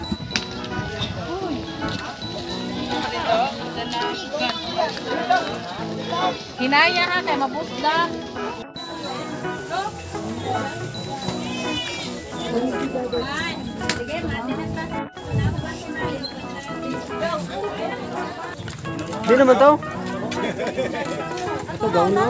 Uy. Dito, Hinaya ha kay mabusda. Sige, mati na ta. Di naman to? Ito gaw na.